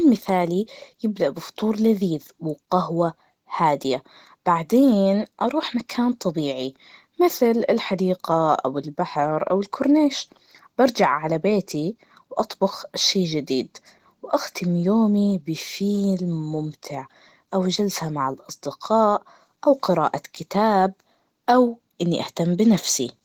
المثالي يبدأ بفطور لذيذ وقهوة هادية, بعدين أروح مكان طبيعي, مثل الحديقة, أو البحر, أو الكرنيش, برجع على بيتي وأطبخ شي جديد, وأختم يومي بفيلم ممتع, أو جلسة مع الأصدقاء, أو قراءة كتاب, أو إني أهتم بنفسي.